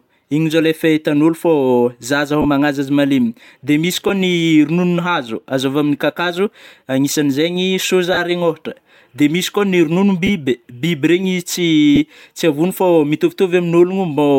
igny zao le efa hitan'ôlo fô zaza hômagna azy zaza malemy, de misy kô ny ronono hazo, azo avy amin'ny kakazo agnisany zegny sôza regny ôhatra, de misy kô ny rononom'biby, biby regny tsy avony fô mitovitovy amin'ny ôlona mbô